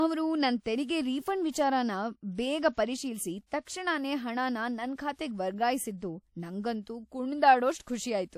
ಅವ್ರು ನನ್ ತೆರಿಗೆ ರೀಫಂಡ್‌ ವಿಚಾರನ ಬೇಗ ಪರಿಶೀಲ್ಸಿ ತಕ್ಷಣನೇ ಹಣನ ನನ್‌ ಖಾತೆಗ್‌ ವರ್ಗಾಯ್ಸಿದ್ದು ನಂಗಂತೂ ಕುಣ್ದಾಡೋಷ್ಟ್‌ ಖುಷಿಯಾಯ್ತು.